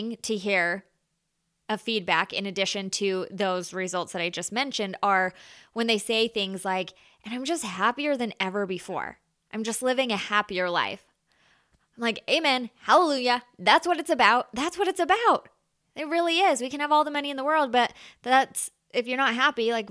to hear of feedback, in addition to those results that I just mentioned, are when they say things like, and I'm just happier than ever before. I'm just living a happier life. I'm like, amen, hallelujah. That's what it's about. That's what it's about. It really is. We can have all the money in the world, but that's if you're not happy, like,